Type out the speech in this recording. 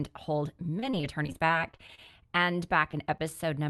hold many attorneys back. And back in episode